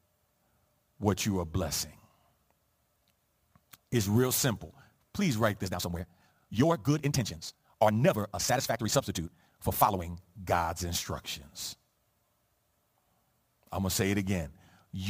what you are blessing. It's real simple. Please write this down somewhere your good intentions are never a satisfactory substitute for following God's instructions. I'm going to say it again.